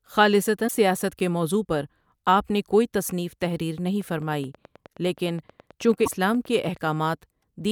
خالصتآً سیاست کے موضوع پر آپ نے کوئی تصنیف تحریر نہیں فرمائی لیکن چونکہ اسلام کے احکامات